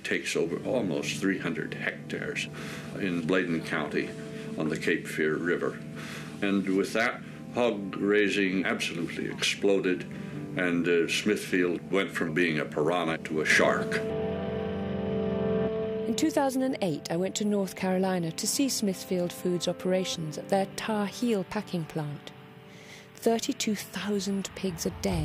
takes over almost 300 hectares in Bladen County on the Cape Fear River. And with that, hog raising absolutely exploded, and uh, Smithfield went from being a piranha to a shark. In 2008, I went to North Carolina to see Smithfield Foods operations at their Tar Heel packing plant. 32,000 pigs a day